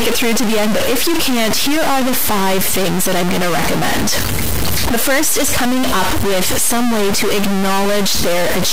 it through to the end. But if you can't, here are the five things that I'm going to recommend. The first is coming up with some way to acknowledge their